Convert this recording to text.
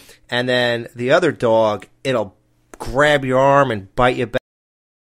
And then the other dog, it'll grab your arm and bite you back